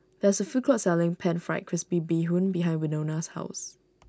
there is a food court selling Pan Fried Crispy Bee Hoon behind Wynona's house